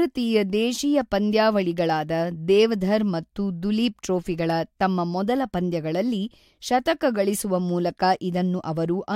ಭಾರತೀಯ ದೇಶೀಯ ಪಂದ್ಯಾವಳಿಗಳಾದ ದೇವಧರ್ ಮತ್ತು ದುಲೀಪ್ ಟ್ರೋಫಿಗಳ ತಮ್ಮ ಮೊದಲ ಪಂದ್ಯಗಳಲ್ಲಿ ಶತಕ ಗಳಿಸುವ ಮೂಲಕ ಇದನ್ನು ಅವರು